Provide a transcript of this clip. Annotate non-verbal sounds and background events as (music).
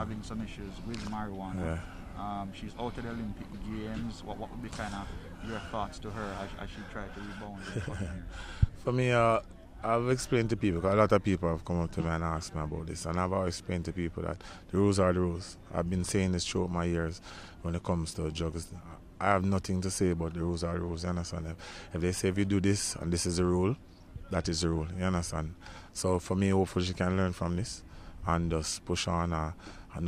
having some issues with marijuana. Yeah. Um, she's out of the Olympic Games. What, what would be kind of your thoughts to her as, as she tried to rebound? (laughs) For me, uh, I've explained to people, because a lot of people have come up to me and asked me about this, and I've always explained to people that the rules are the rules. I've been saying this throughout my years when it comes to drugs. I have nothing to say about the rules are the rules, you understand? If, if they say if you do this and this is the rule, that is the rule. You understand? So for me, hopefully she can learn from this and just push on. Uh, I